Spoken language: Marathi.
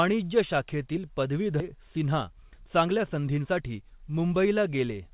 वाणिज्य शाखेतील पदवीधर सिन्हा, चांगल्या संधींसाठी मुंबईला गेले.